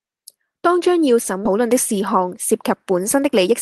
當將要審討論的事項涉及本身的利益